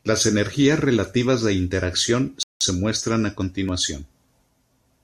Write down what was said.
Las energías relativas de interacción se muestran a continuación.